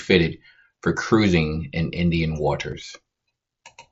fitted for cruising in Indian waters.